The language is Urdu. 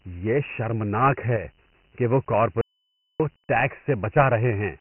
یہ شرمناک ہے کہ وہ کارپوریشنوں کو ٹیکس سے بچا رہے ہیں۔